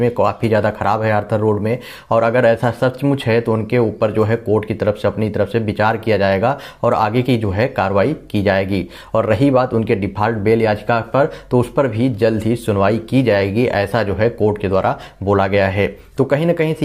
में काफ़ी ज़्यादा ख़राब है आर्थर रोड में और अगर ऐसा सचमुच है तो उनके ऊपर जो है कोर्ट की तरफ से अपनी तरफ से विचार किया जाएगा और आगे की जो है कार्रवाई की जाएगी और रही बात उनके डिफॉल्ट बेल याचिका पर तो उस पर भी जल्द ही सुनवाई की जाएगी ऐसा जो है कोर्ट के द्वारा बोला गया है तो कहीं ना कहीं से